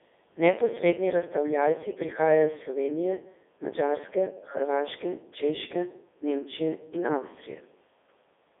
Neposredni razstavljalci prihajajo iz Slovenije, Madžarske, Hrvaške, Češke, Nemčije in Avstrije.